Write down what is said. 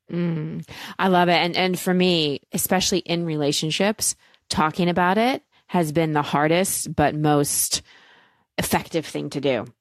Mm, I love it. And and for me, especially in relationships, talking about it has been the hardest but most effective thing to do.